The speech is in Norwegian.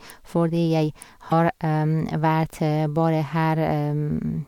Fordi jeg har vært bare her